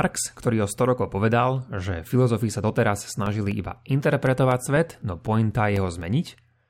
Marx, ktorý o 100 rokov povedal, že filozofi sa doteraz snažili iba interpretovať svet, no pointa jeho zmeniť,